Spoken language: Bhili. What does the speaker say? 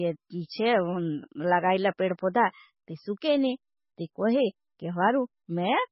ये गीच है वोन लगाईला। पेड़ पोदा ते सुकेने ते कोहे के हारू मैं